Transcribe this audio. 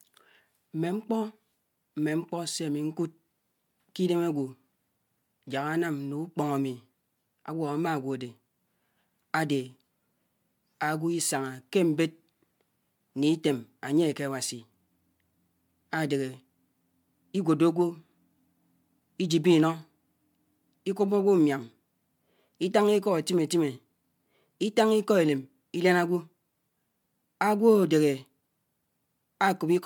Mé mkpò, mé mkpò sè ámi nkùd ke idem ágwò ják ánám né ukpón ámi ágwò ámá ágwò ádè, ádè ágwò isáñá ke mbéd, ne itém ányè ákè Awasi ádèhè, igwòdò ágwò, iyipoe innó, ikùpó ágwò mbiám, itaña ikó átimè átimè itaña ikó élem idián ágwò. Ágwò ádèhè ákòp ikó